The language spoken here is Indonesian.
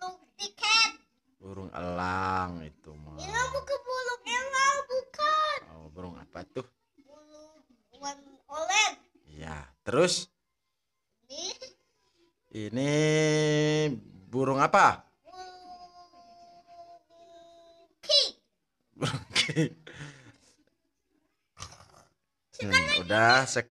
burung tiket burung elang itu mah ini bukan burung elang bukan oh burung apa tuh burung oled ya terus ini ini burung apa Ya